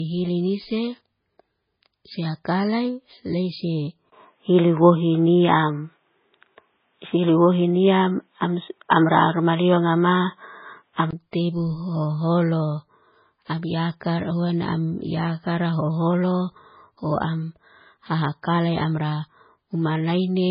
hilinise, se akalay leisye iluwohi niam. Iluwohi niam am su amra ruma lianga ma, am tebu hoho loy. Abyakar hona am yakara ho'holo, ho am hahakalaye amra uma nainim